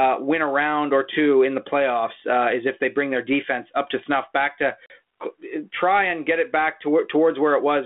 uh, win a round or two in the playoffs uh, is if they bring their defense up to snuff back to try and get it back to, towards where it was